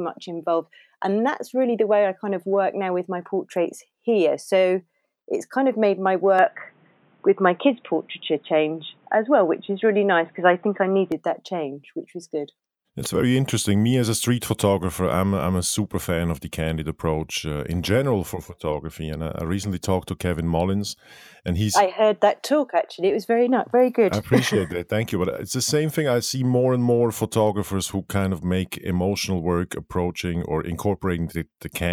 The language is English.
much involved. And that's really the way I kind of work now with my portraits here. So it's kind of made my work with my kids' portraiture change as well, which is really nice because I think I needed that change, which was good. It's very interesting. Me as a street photographer, I'm i I'm a super fan of the candid approach uh, in general for photography. And I, I, recently talked to Kevin Mullins, and he's. I heard that talk actually. It was very not very good. I appreciate that. Thank you. But uh, it's the same thing. I see more and more photographers who kind of make emotional work approaching or incorporating the, the